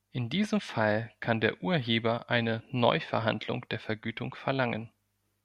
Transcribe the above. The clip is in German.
In diesem Fall kann der Urheber eine Neuverhandlung der Vergütung verlangen.